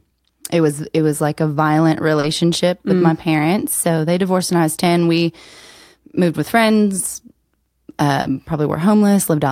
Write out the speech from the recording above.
it was it was like a violent relationship with mm. my parents. So they divorced when I was ten. We moved with friends. Um, probably were homeless. Lived out